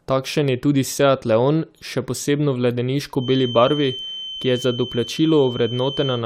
Takšen je tudi seat leon, še posebno v ledeniško beli barvi, ki je za doplačilo ovrednotena